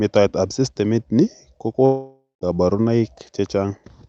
Metoet ab systemitni kokoseni kaborunoik chechang'